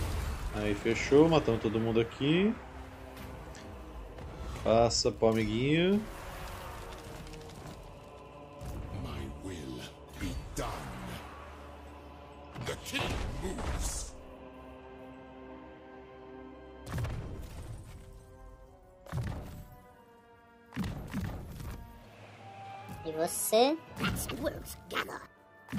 Aí fechou, matamos todo mundo aqui. Passa pro amiguinho. você.